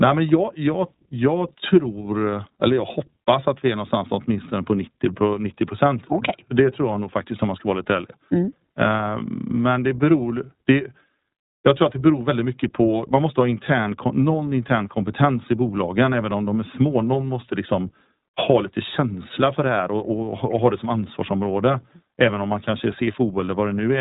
Nej, men jag, jag, jag tror, eller jag hoppas att vi är någonstans åtminstone på 90 procent. Okay. Det tror jag nog faktiskt om man ska vara lite ärlig. Mm. Uh, men det beror... Det, jag tror att det beror väldigt mycket på, man måste ha intern, någon intern kompetens i bolagen även om de är små. Någon måste liksom ha lite känsla för det här och, och, och ha det som ansvarsområde. Även om man kanske är CFO eller vad det nu